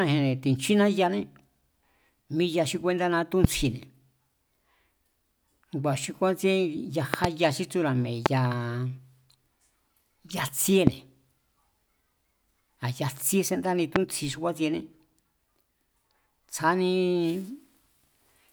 tsúnaji̱nne̱ ti̱jnchíná yané míya xí kúendániá túntsjine̱, ngua̱ xi kúátsieé yajá ya xí tsúra̱ mi̱e̱ yaa yajtsíéne̱, a̱ yajtsíé sendáni túntsji xi kúátsiené, tsjání